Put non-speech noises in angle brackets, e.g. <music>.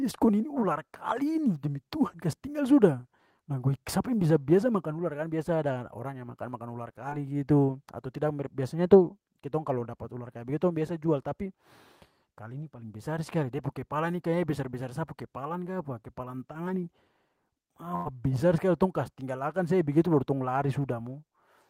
yeskon ini ular kali ini, demi tuhan, kasi tinggal suda. <unintelligible> siapa yang bisa- biasa makan ular, kan biasa ada orang yang makan-makan ular kali gitu atau tidak biasanya tu kitong kalau dapat ular kayak begitu tong biasa jual tapi kali ini paling besar skali. Da pu kepala ni kayaknya besar-besar sa pu kepalan kapa kepalan tangan ni. Mama, besar skali. Tong kas tinggal akan saja begitu baru tong lari sudah mo.